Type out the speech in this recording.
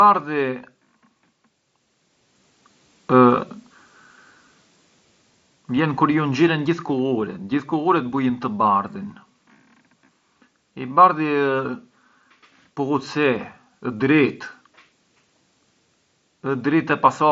përqen sia të këndonj e sia të i bie te kitarra përçë, këndimi vete bashkë me kitarrën e kitarra vete bashkë me këndimin, cioè u i bie te kitarra e kumpanjar këndimin, allo stesso tempo, na u këndonj e ngë kam kitarrën përposh, jam e këndonj a capella, inveci kitarra më ndih të